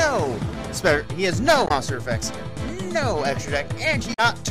no he has no monster effects, no extra deck, and he cannot